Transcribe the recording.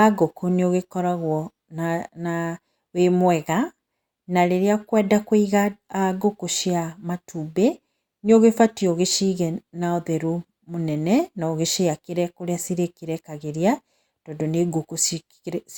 ngũkũ nĩ ũgĩkoragwo wĩ mwega na rĩrĩa ũkwenda kũiga ngũkũ cia matumbĩ, nĩ ũgĩbatiĩ ũgĩcige na ũtheru mũnene na ũgĩciakĩre kũrĩa cirĩkĩrekagĩria tondũ nĩ ngũkũ